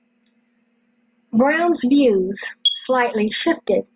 Brown's views slightly shifted